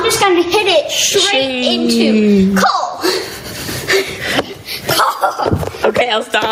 okay, I'll stop.